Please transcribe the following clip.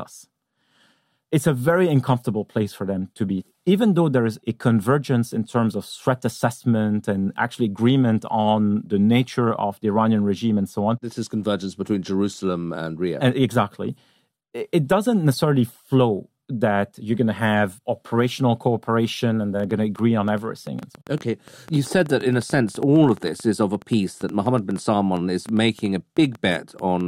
us it's a very uncomfortable place for them to be. Even though there is a convergence in terms of threat assessment and actually agreement on the nature of the Iranian regime and so on. This is convergence between Jerusalem and Riyadh. exactly. It doesn't necessarily flow that you're going to have operational cooperation and they're going to agree on everything and so on. Okay. You said that, in a sense, all of this is of a piece that Mohammed bin Salman is making a big bet on